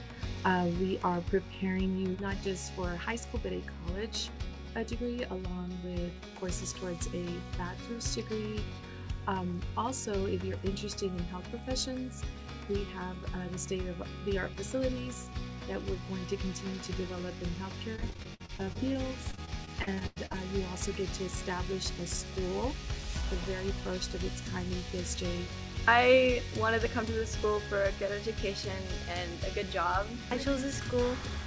Uh, we are preparing you not just for high school but a college a degree along with courses towards a bachelor's degree. Um, also, if you're interested in health professions, we have uh, the state-of-the-art facilities that we're going to continue to develop in healthcare uh, fields. And uh, you also get to establish a school, the very first of its kind in PSJA. I wanted to come to the school for a good education and a good job. I chose this school